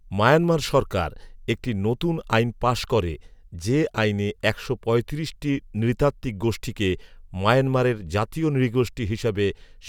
Myanmar সরকার একটি নতুন আইন পাস করে, যে আইনে একশো পঁয়ত্রিশটি নৃতাত্ত্বিক গোষ্ঠীকে মায়ানমারের ‘জাতীয় নৃগোষ্ঠী’ হিসেবে